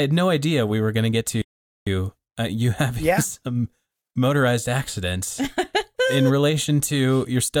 had no idea we were going to get to uh, you having yeah. some motorized accidents in relation to your